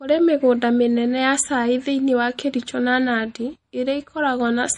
Kũrĩ mĩgũnda mĩnene ya cai thĩinĩ wa Kericho na Nandi, ĩrĩa ĩkoragwo na